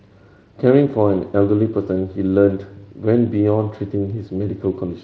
caring for an elderly person he learnt went beyond treating his medical conditions